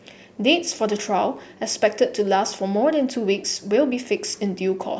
dates for the trial expected to last for more than two weeks will be fixed in due